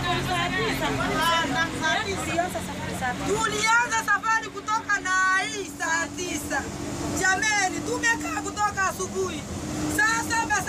Tulianza safari kutoka na hii saa tisa. Jameni, tumekaa kutoka asubuhi saa saba,